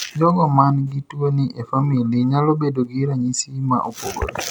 Jogo man gi tuoni e famili nyalo bedo gi ranyisi ma opogore.